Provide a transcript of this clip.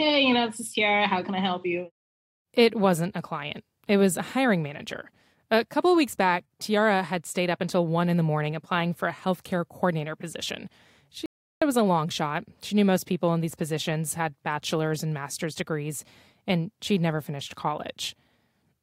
hey, you know, this is Tiara. How can I help you? It wasn't a client, it was a hiring manager. A couple of weeks back, Tiara had stayed up until one in the morning applying for a healthcare coordinator position. She it was a long shot. She knew most people in these positions had bachelor's and master's degrees, and she'd never finished college.